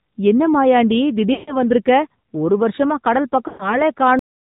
என்ன மாயாண்டி திடீர்னு வந்துருக்க , ஒரு வருஷமா கடல் பக்கம் ஆளே காணும்.